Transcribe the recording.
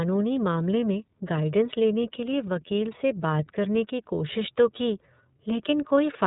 कानूनी मामले में गाइडेंस लेने के लिए वकील से बात करने की कोशिश तो की, लेकिन कोई